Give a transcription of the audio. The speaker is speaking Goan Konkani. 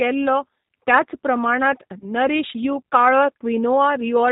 केल्लो त्याच प्रमाणात नरीश यू काळो क्विनोआ रीऑर्डर